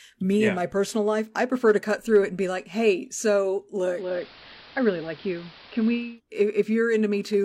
Me yeah. and my personal life, I prefer to cut through it and be like, hey, so look, I really like you. Can we, if, if you're into me too,